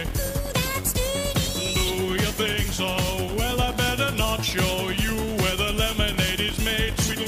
Ooh, that's dirty. Do your think so?